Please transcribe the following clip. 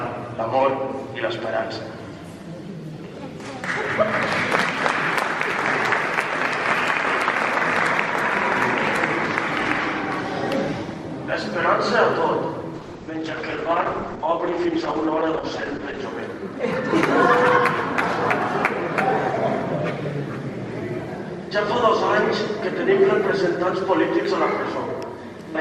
l'amor i l'esperança. Thank you. queixar-se a tot, menys que el bar obri fins a una hora docent de jovent. Ja fa dos anys que tenim representants polítics a la presó,